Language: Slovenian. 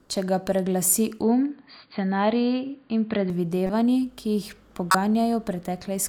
če ga preglasi um s scenariji in predvidevanji, ki jih poganjajo pretekle